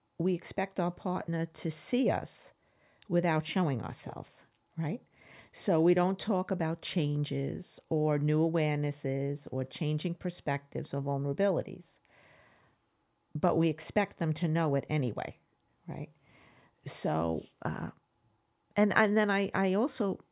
we expect our partner to see us without showing ourselves, right? So we don't talk about changes or new awarenesses or changing perspectives or vulnerabilities, but we expect them to know it anyway, right? so uh, and and then I I also